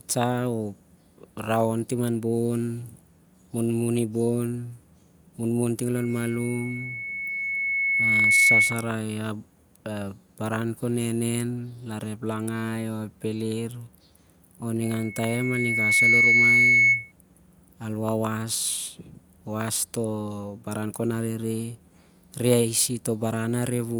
itsah o, raon tim an bon, munmuni bon, munmun ting lon malum, sasarai baran khon nenen larep langai o ep pele'r. Mah ningan taem aninga sa- an lon rumai al wawas arito baran khon arehreh o- reh ais toh baran na reh